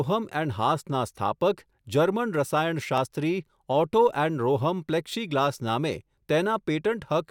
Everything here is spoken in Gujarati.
રોહમ એન્ડ હાસનાં સ્થાપક, જર્મન રસાયણશાસ્ત્રી ઓટો એન્ડ રોહમ પ્લેક્ષીગ્લાસ નામે, તેનાં પેટન્ટ હક્ક